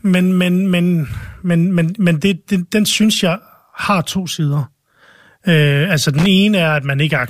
men, men, men, men, men, men det, det, den synes jeg har to sider. Øh, altså den ene er, at man ikke er